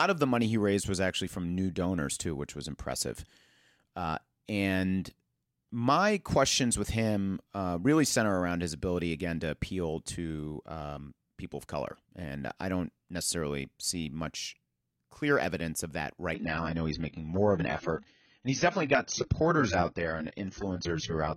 of the money he raised was actually from new donors too, which was impressive. Uh, and my questions with him uh, really center around his ability again to appeal to um, people of color, and I don't necessarily see much clear evidence of that right now. I know he's making more of an effort, and he's definitely got supporters out there and influencers who are out